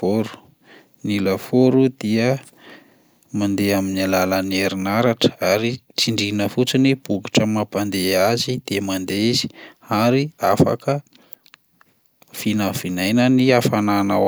lafaoro: ny lafaoro dia mandeha amin'ny alalan'ny herinaratra ary tsindriana fotsiny ny bokotra mampandeha azy de mandeha izy ary afaka vinavinaina ny hafanana ao